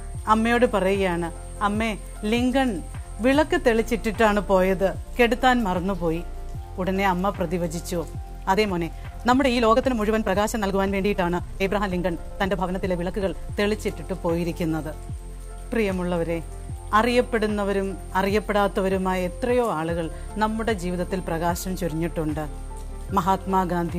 അമ്മയോട് പറയുകയാണ് അമ്മേ ലിങ്കൺ വിളക്ക് തെളിച്ചിട്ടിട്ടാണ് പോയത് കെടുത്താൻ മറന്നുപോയി ഉടനെ അമ്മ പ്രതിവചിച്ചു അതേ മോനെ നമ്മുടെ ഈ ലോകത്തിന് മുഴുവൻ പ്രകാശം നൽകുവാൻ വേണ്ടിയിട്ടാണ് എബ്രഹാം ലിങ്കൺ തൻ്റെ ഭവനത്തിലെ വിളക്കുകൾ തെളിച്ചിട്ടിട്ട് പോയിരിക്കുന്നത് പ്രിയമുള്ളവരെ അറിയപ്പെടുന്നവരും അറിയപ്പെടാത്തവരുമായ എത്രയോ ആളുകൾ നമ്മുടെ ജീവിതത്തിൽ പ്രകാശം ചൊരിഞ്ഞിട്ടുണ്ട് മഹാത്മാഗാന്ധിയോ